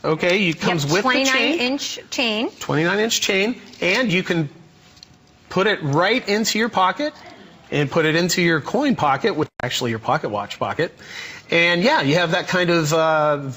Okay, it comes yep, with the chain. 29-inch chain. 29-inch chain, and you can put it right into your pocket and put it into your coin pocket, which actually your pocket watch pocket. And yeah, you have that kind of uh,